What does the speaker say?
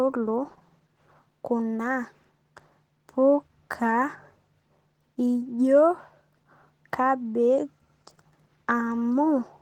kuna puka ijo cabbage amu